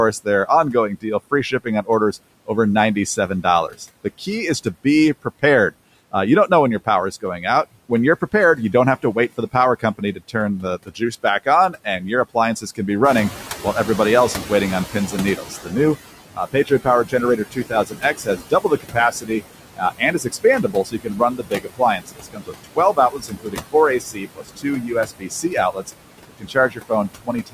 course their ongoing deal, free shipping on orders over $97. The key is to be prepared. Uh, you don't know when your power is going out. When you're prepared, you don't have to wait for the power company to turn the, the juice back on, and your appliances can be running while everybody else is waiting on pins and needles. The new uh, Patriot Power Generator Operator 2000X has double the capacity uh, and is expandable so you can run the big appliances. Comes with 12 outlets, including 4 AC plus 2 USB C outlets that can charge your phone 20